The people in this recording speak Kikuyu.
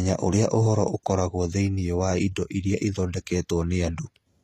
ũrĩa ũhoro ũkoragwo thĩinĩ wa indo iria ithondeketwo nĩ andũ: